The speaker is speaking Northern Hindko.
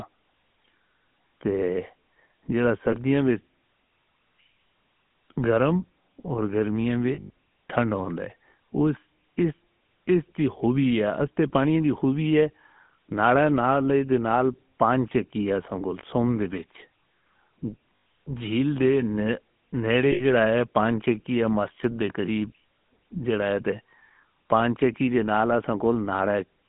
تے جڑا (چشما) سردیاں وچ وی گرم تے گرمیاں وچ وی ٹھنڈا ریہندا ہے۔ ایہ ایندی وڈی خوبی ہے۔ ایں پاݨی دی خاصیت ہے کہ نالے نال دے پنج چشماں ہن: گول سم دے وچ جھیل دے نیرے، جڑا ہے پنج چشماں، مسجد دے کول جڑا ہے پنج چشماں، نالہ سنگول نالے وچ وی چشماں